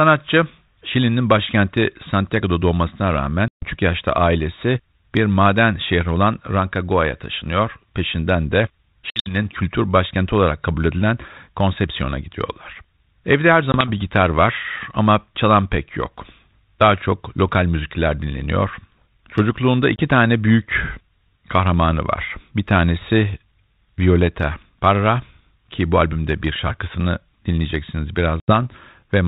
Sanatçı Şili'nin başkenti Santiago'da doğmasına rağmen küçük yaşta ailesi bir maden şehri olan Rancagua'ya taşınıyor. Peşinden de Şili'nin kültür başkenti olarak kabul edilen Konsepsiyon'a gidiyorlar. Evde her zaman bir gitar var ama çalan pek yok. Daha çok lokal müzikler dinleniyor. Çocukluğunda iki tane büyük kahramanı var. Bir tanesi Violeta Parra ki bu albümde bir şarkısını dinleyeceksiniz birazdan ve